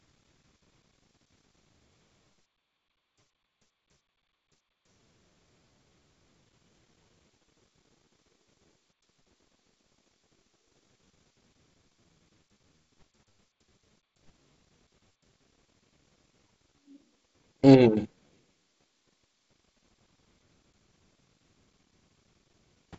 hum,